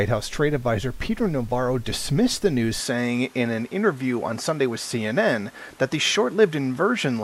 House trade advisor Peter Navarro dismissed the news, saying in an interview on Sunday with CNN that the short lived inversion